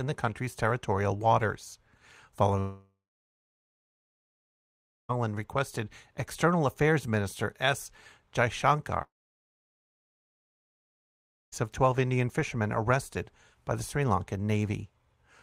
in the country's territorial waters. Following Stalin requested External Affairs Minister S. Jaishankar of 12 Indian fishermen arrested by the Sri Lankan Navy.